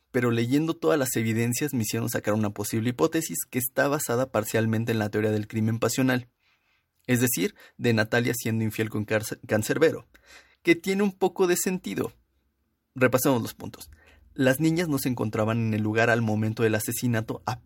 pero leyendo todas las evidencias me hicieron sacar una posible hipótesis que está basada parcialmente en la teoría del crimen pasional, es decir, de Natalia siendo infiel con Cancerbero, que tiene un poco de sentido. Repasemos los puntos. Las niñas no se encontraban en el lugar al momento del asesinato a